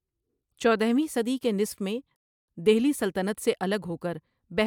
چودہ ویں صدی کے نصف میں دہلی سلطنت سے الگ ہو کر